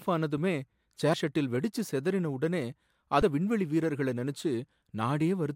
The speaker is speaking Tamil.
ஆனதுமே சேலஞ்சர் ஷட்டில் வெடிச்சு சிதறின உடனே விண்வெளி வீரர்கள நெனச்சு நாடே